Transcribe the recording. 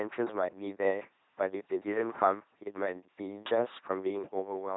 intentions might be there but if they didn't come IT might be just from being overwhelmed